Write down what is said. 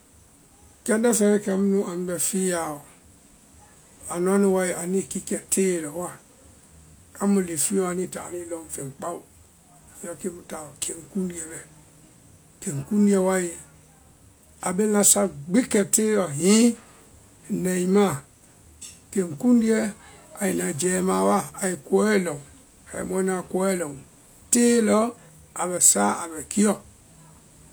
kɛndɛ feŋɛ kɛ mu nú anú bɛ fiyaɔ anuã nú wae anuĩ kikɛ tee lɔ wa. amu lifiɔ anuĩ táa anuĩ lɔŋ feŋ kpao, yɔ kiinú taɔ keŋkundúɛ bɛ keŋkundúɛ wae a bee lasa gbi kɛ teeɔ hiŋí naĩ mã. keŋkundúɛ ai na jɛima wa ai kɔɛ lɔŋ ai mɔɛ nuã kɔɛ lɔŋ, tee lɔ abɛ saaɔ abɛ kiɔ,